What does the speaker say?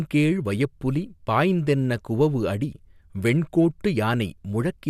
ஒண்கேழ் வயப்புலி பாய்ந்தென குவவுஅடி வெண்கோட்டு யானை முழக்கிசை